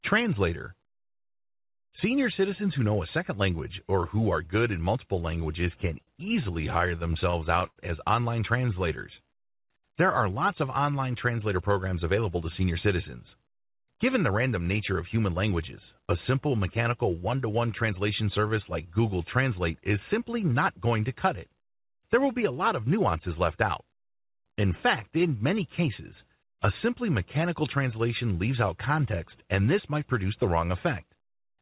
translator. Senior citizens who know a second language or who are good in multiple languages can easily hire themselves out as online translators. There are lots of online translator programs available to senior citizens. Given the random nature of human languages, a simple mechanical one-to-one translation service like Google Translate is simply not going to cut it. There will be a lot of nuances left out. In fact, in many cases, a simply mechanical translation leaves out context, and this might produce the wrong effect.